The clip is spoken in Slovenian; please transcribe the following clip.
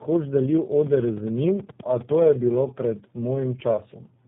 nekoč delil oder z njim, a to je bilo pred mojim časom.